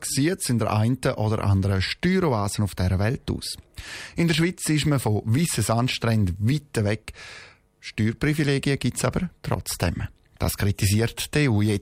sieht es in der einen oder anderen Steueroase auf dieser Welt aus. In der Schweiz ist man von weissen Sandstränden weit weg. Steuerprivilegien gibt es aber trotzdem. Das kritisiert die EU jetzt